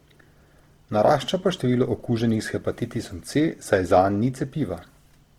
Narašča pa število okuženih s hepatitisom C, saj zanj ni cepiva.